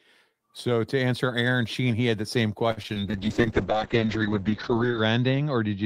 So to answer Aaron Sheen, he had the same question. Did you think the back injury would be career ending, or did you